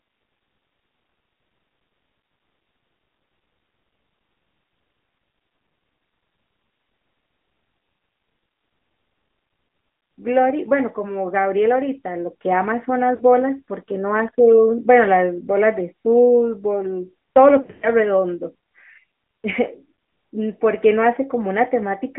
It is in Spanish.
Glory, bueno, como Gabriel ahorita, lo que ama son las bolas, porque no hace un- bueno, las bolas de fútbol, todo lo que sea redondo, porque no hace como una temática